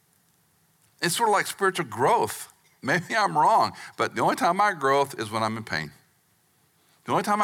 It's sort of like spiritual growth. Maybe I'm wrong, but the only time I grow is when I'm in pain. The only time